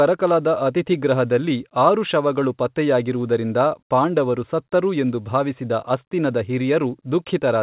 ಕರಕಲಾದ ಅತಿಥಿಗೃಹದಲ್ಲಿ ಆರು ಶವಗಳು ಪತ್ತೆಯಾಗಿರುವುದರಿಂದ ಪಾಂಡವರು ಸತ್ತರು ಎಂದು ಭಾವಿಸಿದ ಅಸ್ತಿನದ ಹಿರಿಯರು ದುಃಖಿತರಾದರು.